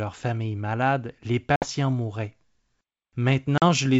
leur famille malade, les patients mouraient. Maintenant, je les